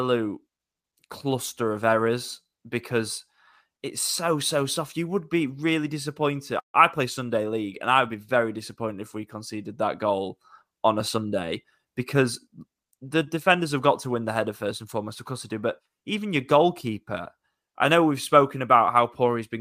absolute cluster of errors because it's so, so soft. You would be really disappointed. I play Sunday League and I would be very disappointed if we conceded that goal on a Sunday because the defenders have got to win the header first and foremost, of course they do. But even your goalkeeper, I know we've spoken about how poor he's been